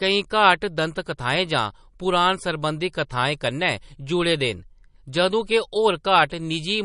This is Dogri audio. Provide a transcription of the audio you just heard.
केईं घाट दंतकथाएं जां पुराण सरबंधी कथाएं कन्नै जुड़े दे न जदूं के होर घाट निजी